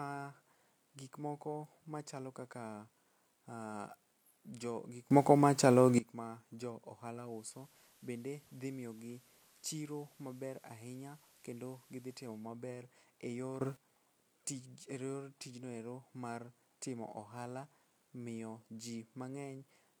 ah gikmoko machalo gikma jo ohala uso bende dhi miyogi chiro maber ahinya kendo gidhitimo maber e yor tijno ero mar timo ohala miyo ji mang'eny